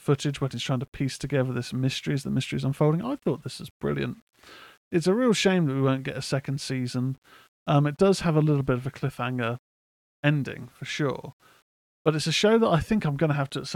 footage when it's trying to piece together this mystery as the mystery is unfolding. I thought this is brilliant. It's a real shame that we won't get a second season. Um, it does have a little bit of a cliffhanger ending for sure, but it's a show that I think I'm going to have to at